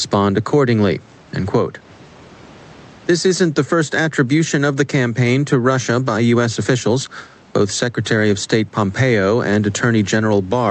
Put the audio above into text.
respond accordingly. This isn't the first attribution of the campaign to Russia by U.S. officials. Both Secretary of State Pompeo and Attorney General Barr